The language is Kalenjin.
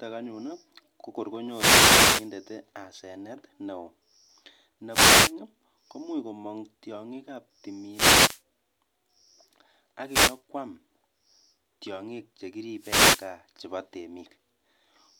anyun ko kor konyoru temindet asenet neoo, Nebo oeng ii komuch komong tiong'ikab timiin ak inyokwam tiong'ik chekiribe en Kaa chebo temiik